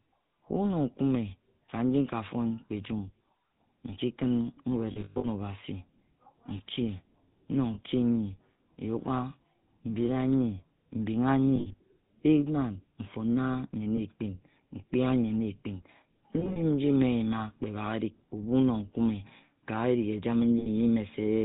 Ebhu nnog nkume, ka nji nkafon kpe ejum, nji khi nwet-ekon Obasi nki, nnog nki nyi nyugha, mbira nyi, mbingha nyi, eyimmam nfona nyen ekpin, пкріa nyen ekpin. Ebhu ngun ngi mmе пуimа кре bhak-erig ebhu nnog nkume ka erig ejame nji nji mese e-he,